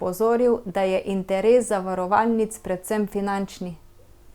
opozoril, da je interes zavarovalnic predvsem finančni.